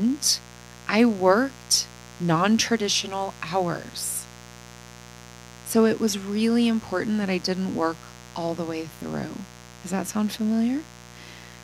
meant I worked non traditional hours. So it was really important that I didn't work all the way through. Does that sound familiar?